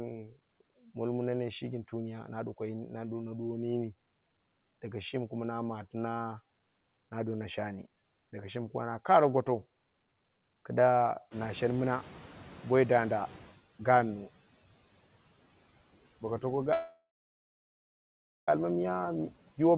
shimi molmu nene shi gin tuniya, na duko, na dukno yini. Daga shimi kuma na matina na dona shani. Daga shimi wona kara gotou kida na shen mina, boi danda ganno, boko tako ga ali ma miya